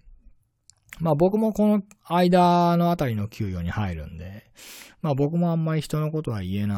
まあ僕もこの間のあたりの給与に入るんで、まあ僕もあんまり人のことは言えな